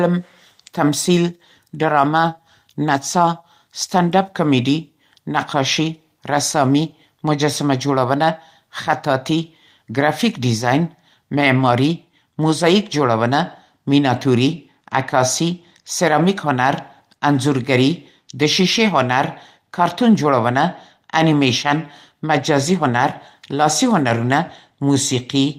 تمثیل، ډرامه، نڅا، سټنډ اپ کامیډي، نقاشي، رسامي، مجسمه‌جوړونه، خطاطي، ګرافیک ډیزاین، معماري، موزاییک جوړونه، منیاتوري، عکاسي، سرامیک هنر، انځورګري، د شیشې هنر، کارتون جوړونه، انیمیشن، مجازي هنر، لاسي هنرونه، موسیقي